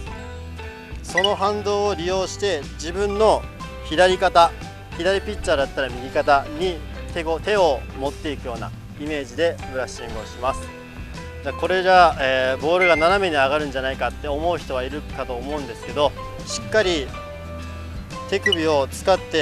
すその反動を利用して自分の左肩左ピッチャーだったら右肩に手を持っていくようなイメージでブラッシングをしますこれじゃあ、えー、ボールが斜めに上がるんじゃないかって思う人はいるかと思うんですけどしっかり手首を使って